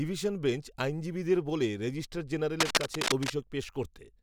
division bench, আইনজীবীদের বলে, registrar জেনারেলের কাছে অভিযোগ, পেশ করতে